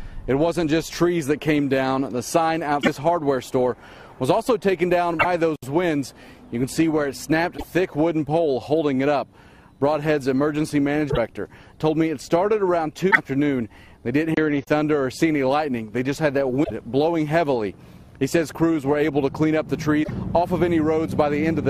It wasn't just trees that came down. The sign outside this hardware store was also taken down by those winds. You can see where it snapped thick wooden pole holding it up. Brodhead's emergency management director told me it started around 2 afternoon. They didn't hear any thunder or see any lightning. They just had that wind blowing heavily. He says crews were able to clean up the trees off of any roads by the end of the